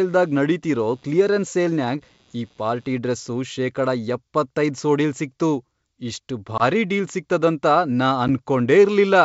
ಸ್ಟೈಲ್ದಾಗ್ ನಡೀತಿರೋ ಕ್ಲಿಯರೆನ್ಸ್ ಸೇಲ್ನ್ಯಾಗ್, ಈ ಪಾರ್ಟಿ ಡ್ರೆಸ್ಸು ಶೇಕಡ ಎಪ್ಪತ್ತೈದ್ ಸೋಡಿಲ್ ಸಿಗ್ತು, ಇಷ್ಟ್ ಭಾರೀ ಡೀಲ್ ಸಿಗ್ತದಂತ ನಾ ಅನ್ಕೊಂಡೇ ಇರ್ಲಿಲ್ಲ.